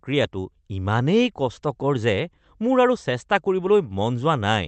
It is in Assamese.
প্ৰক্ৰিয়াটো ইমানেই কষ্টকৰ যে মোৰ আৰু চেষ্টা কৰিবলৈ মন যোৱা নাই।